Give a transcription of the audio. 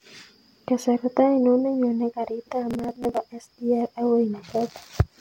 Kasarta ainon nenyone karit ab maat nebo sgr agoi nairobi